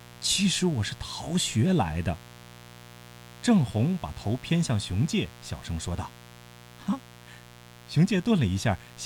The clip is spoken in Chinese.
其实我是逃学来的。郑红把头偏向熊介，小声说道：“哈。”熊介顿了一下，像